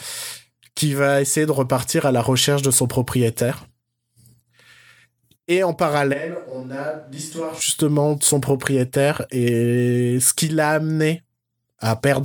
qui va essayer de repartir à la recherche de son propriétaire. Et en parallèle, on a l'histoire justement de son propriétaire et ce qui l'a amené à perdre